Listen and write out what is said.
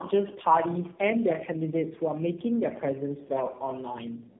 just parties and their candidates who are making their presence felt online